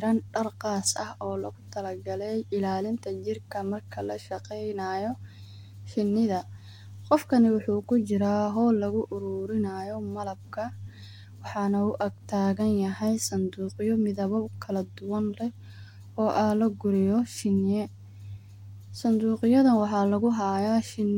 xiraan daar qaas aah oo loqu talaqalay ilalinta jirka marka lashaqeynayo shinidha. Qofkani wuxu kujira hawl lagu arurinayo malabka waxana u agtaganayahy sanduqyo midhawa kaladuwan oo lagiliyo shiniyo. Sandugyadhana waxa lagu haya shindha